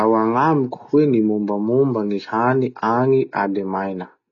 agnamiko hoe gny mombamomba gny hany agny Alemaina?